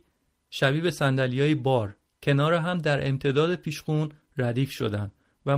شبیه به سندلی های بار کنار هم در امتداد پیشخون ردیف شدن و